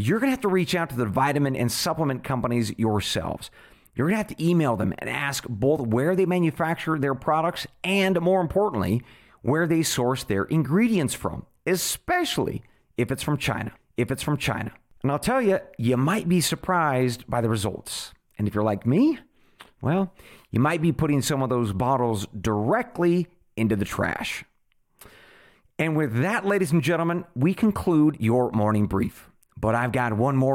you're going to have to reach out to the vitamin and supplement companies yourselves. You're going to have to email them and ask both where they manufacture their products and, more importantly, where they source their ingredients from, especially if it's from China. And I'll tell you, you might be surprised by the results. And if you're like me, well, you might be putting some of those bottles directly into the trash. And with that, ladies and gentlemen, we conclude your morning brief. But I've got one more